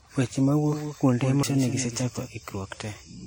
Weche mawuok kuom kuonde nyiso ni gisechako ikruok tee